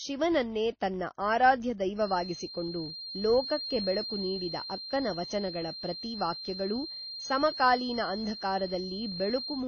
ಶಿವನನ್ನೇ ತನ್ನ ಆರಾಧ್ಯದೈವವಾಗಿಸಿಕೊಂಡು ಲೋಕಕ್ಕೆ ಬೆಳಕು ನೀಡಿದ ಅಕ್ಕನ ವಚನಗಳ ಪ್ರತಿ ವಾಕ್ಯಗಳೂ ಸಮಕಾಲೀನ ಅಂಧಕಾರದಲ್ಲಿ ಬೆಳಕು